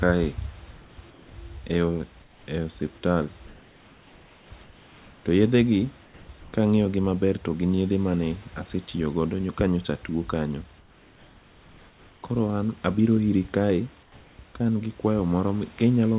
kae e ospital, to yethegi kangi'yogi maber to gin yethe mane asetiyogodo kanyocha atwo kanyo, koro an abiro iri kae ka an gi kwayo moro kinyalo